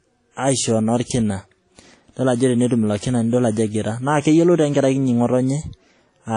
aishoo naa orkina. Dol ajo tenetum ilo kina dol ajo egira. Na keyiolou tenkerai kiti ng'otonye, ah